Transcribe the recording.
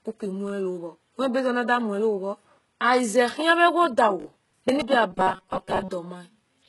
ukimuovo weabge nadamuovo agezehie vodiao ninibia okiadama